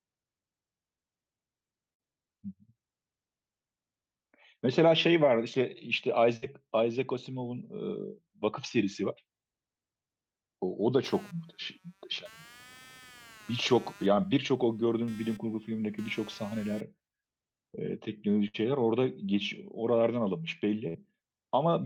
mesela şey var işte işte Isaac Isaac Asimov'un e, Vakıf serisi var. O, o da çok muhteşem. muhteşem. Birçok yani birçok o gördüğüm bilim kurgu filmindeki birçok sahneler, e, teknolojik şeyler orada geç oralardan alınmış belli. Ama